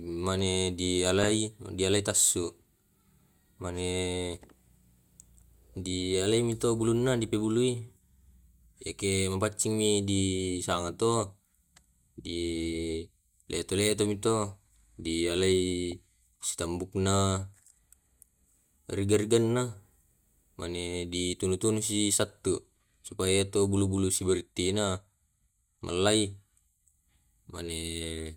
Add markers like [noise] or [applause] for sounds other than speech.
Mane dialai dialai tassu, mane di alai mi to bulunna di pebului. Eke mapaccingmi, di sangan to [hesitation] di leto leto mi to, dialai sitambukna, riga rigana, mane di tunu [hesitation] tunu ki sattu supaya to, bulu bulu sepertina mallai. Mane.